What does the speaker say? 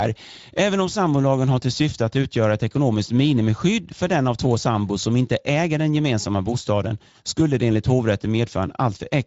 Även om sambolagen har till syfte att utgöra ett ekonomiskt minimiskydd för den av två sambor som inte äger den gemensamma bostaden skulle det enligt hovrätten medföra en alltför